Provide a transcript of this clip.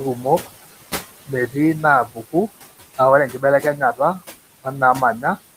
kumok, metii inaapuku naa ore enkibelekenyata ooneemanya